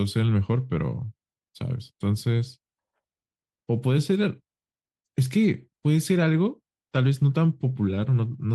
ser el mejor, pero, ¿sabes? Entonces, o puede ser, es que puede ser algo tal vez no tan popular o no, no